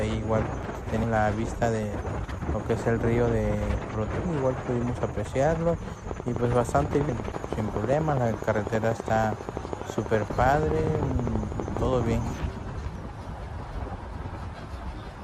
ahí igual teníamos la vista de lo que es el río de Protepec igual pudimos apreciarlo y pues bastante bien sin problemas la carretera está súper padre mm, todo bien